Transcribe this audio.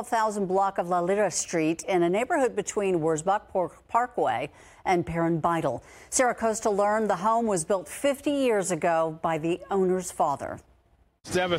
12,000 block of La Lira Street in a neighborhood between Wurzbach Parkway and Perrin Beitel. Sarah Costa learned the home was built 50 years ago by the owner's father.